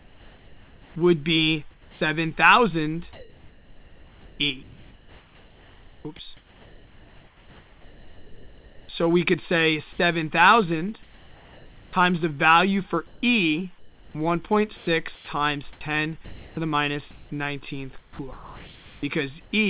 would be 7,000 E. Oops. So we could say 7,000 times the value for E, 1.6 times 10 to the minus 19th coulombs, because